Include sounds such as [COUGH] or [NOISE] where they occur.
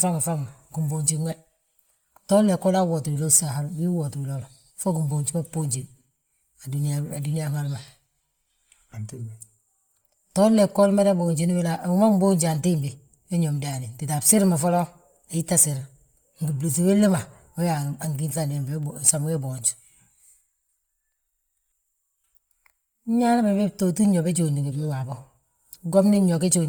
faŋ, gimboonji we. Btoon léggolaa wooti winoosi a hal, wii wwooti wiloloo, fo gimboonji ma bboonjini a dúniyaan hal ma. Btoon léggol mada, [HESITATION] wima mboonji antiimbi, we ñób ndaani, tita a bsiri ma foloŋ, uttita siri, ngi blúŧi wili ma, we angíŧanda bembe sam we boonj. Nyaane bembe btootin yo be jóondi ngi bii waabo, gwomnin yo ge jóondi